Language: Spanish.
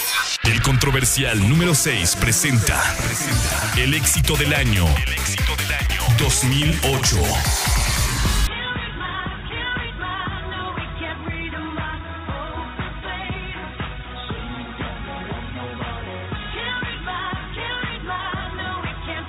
El controversial número 6 presenta El éxito del año 2008.